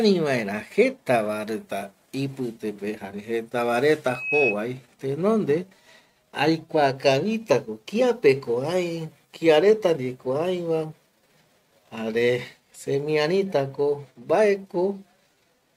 vaera jeta va reta ipitepe jare jeta va reta jovai tenonde aikua kavita ko kiape ko ai, kia reta ndie ko ai va jare semiarita ko mbaeko